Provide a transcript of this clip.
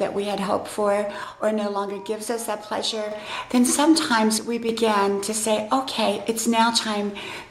that we had hoped for or no longer gives us that pleasure, then sometimes we begin to say, okay, it's now time